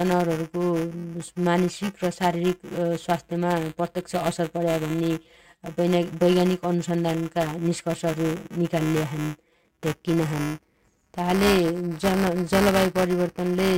जनावरहरूगो मानसिक र शारिरिक स्वास्थ्यमा पर्तक्ष्य असर पण्या भन्रे वैना-वैज्ञानिक अनुसन्धानगा निश्कर्षहरु निकाल्या छन् धेक्किना छन् । तासाले जन-जलवायु परिवर्तनले